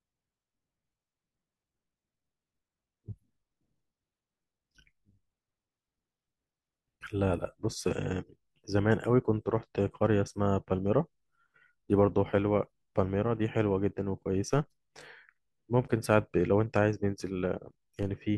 لا لا بص آه، زمان قوي كنت رحت قرية اسمها بالميرا دي برضو حلوة بالميرا دي حلوة جدا وكويسة ممكن ساعات ب... لو انت عايز ننزل آه، يعني في